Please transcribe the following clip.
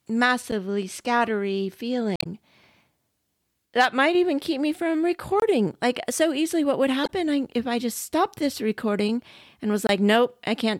massively scattery feeling that might even keep me from recording. Like so easily, what would happen I, if I just stopped this recording and was like, "Nope, I can't